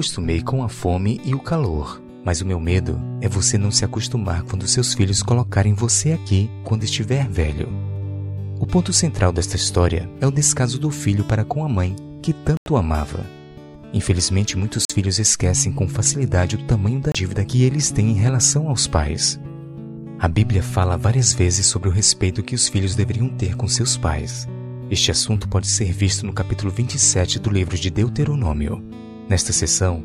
acostumei com a fome e o calor. Mas o meu medo é você não se acostumar quando seus filhos colocarem você aqui quando estiver velho. O ponto central desta história é o descaso do filho para com a mãe que tanto amava. Infelizmente, muitos filhos esquecem com facilidade o tamanho da dívida que eles têm em relação aos pais. A Bíblia fala várias vezes sobre o respeito que os filhos deveriam ter com seus pais. Este assunto pode ser visto no capítulo 27 do livro de Deuteronômio, Nesta sessão